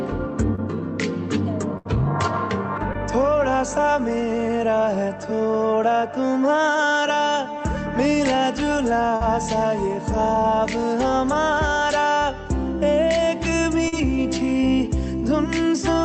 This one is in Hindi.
थोड़ा सा मेरा है थोड़ा तुम्हारा मिला जुला सा ये ख्वाब हमारा